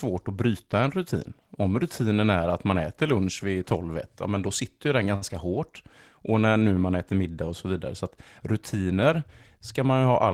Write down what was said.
svårt att bryta en rutin. Om rutinen är att man äter lunch vid 12 ja, men då sitter ju den ganska hårt. Och när nu man äter middag och så vidare. Så att rutiner ska man ju ha